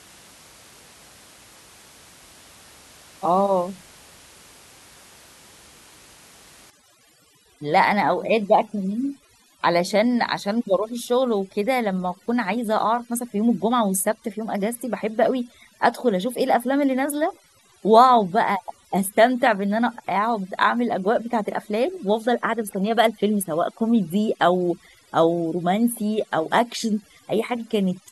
اه لا انا اوقات بقى كمان علشان عشان بروح الشغل وكده لما اكون عايزه اعرف مثلا في يوم الجمعه والسبت في يوم اجازتي بحب قوي ادخل اشوف ايه الافلام اللي نازله واقعد بقى استمتع بان انا اقعد اعمل الاجواء بتاعه الافلام وافضل قاعده مستنيه بقى الفيلم سواء كوميدي او او رومانسي او اكشن اي حاجه كانت